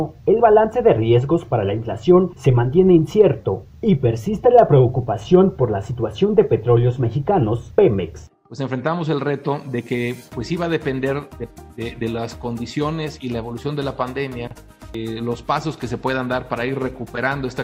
el balance de riesgos para la inflación se mantiene incierto y persiste la preocupación por la situación de petróleos mexicanos, Pemex pues enfrentamos el reto de que pues iba a depender de, las condiciones y la evolución de la pandemia, eh, los pasos que se puedan dar para ir recuperando esta